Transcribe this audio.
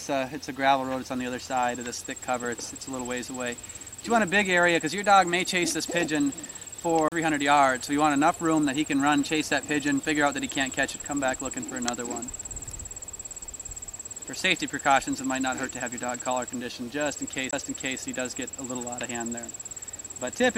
a, it's a gravel road. It's on the other side of this thick cover. It's, it's a little ways away. But you want a big area because your dog may chase this pigeon for three hundred yards. So you want enough room that he can run, chase that pigeon, figure out that he can't catch it, come back looking for another one. For safety precautions, it might not hurt to have your dog collar conditioned just in case he does get a little out of hand there. But typically,